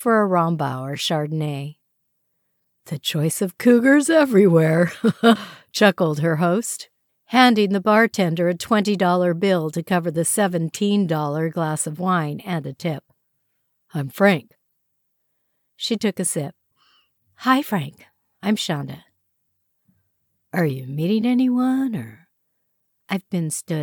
for a Rombauer Chardonnay. The choice of cougars everywhere, chuckled her host, handing the bartender a $20 bill to cover the $17 glass of wine and a tip. I'm Frank. She took a sip. Hi, Frank. I'm Shonda. Are you meeting anyone or? I've been stood